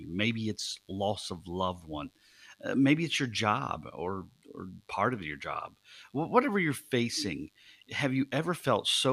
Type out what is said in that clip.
maybe it's loss of loved one, uh, maybe it's your job or or part of your job. W- whatever you're facing, have you ever felt so